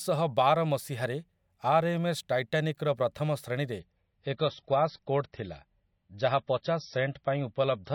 ଉଣେଇଶଶହବାର ମସିହାରେ, ଆର୍‌ଏମ୍‌ଏସ୍ ଟାଇଟାନିକ୍‌ର ପ୍ରଥମ ଶ୍ରେଣୀରେ ଏକ ସ୍କ୍ୱାସ୍ କୋର୍ଟ ଥିଲା ଯାହା ପଚାଶ ସେଣ୍ଟପାଇଁ ଉପଲବ୍ଧ